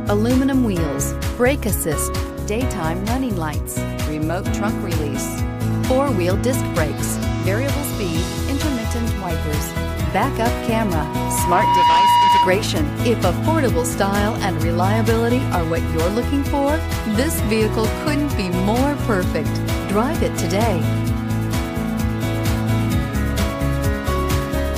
aluminum wheels, brake assist, daytime running lights, remote trunk release, four-wheel disc brakes, variable backup camera, smart device integration. If affordable style and reliability are what you're looking for, this vehicle couldn't be more perfect. Drive it today.